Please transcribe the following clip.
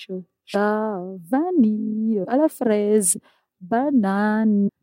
chocolat vanille, à la fraise, banane,